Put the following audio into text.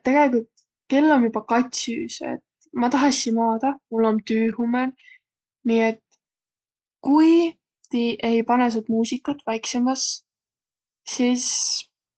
tegeligult et kell om joba kats üüse. Et ma tahassiq maadaq, mul om tüü hummõn. Nii et kui ti ei panõq sjood muusikat vaiksõmbas, sis